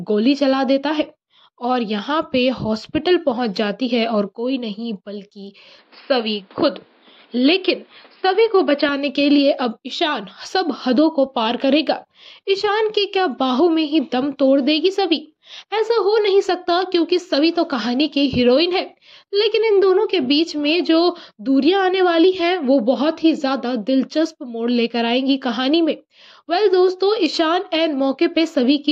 गोली चला देता है और यहाँ पे हॉस्पिटल पहुंच जाती है और कोई नहीं बल्कि सभी खुद लेकिन सभी को बचाने के लिए अब ईशान सब हदों को पार करेगा ईशान के क्या बाहू में ही दम तोड़ देगी सभी ऐसा हो नहीं सकता क्योंकि सभी तो कहानी की हीरोइन है लेकिन इन दोनों के बीच में जो दूरियां आने वाली हैं वो बहुत ही ज्यादा दिलचस्प मोड़ लेकर आएंगी कहानी में वेल दोस्तों ईशान एन मौके पे सभी की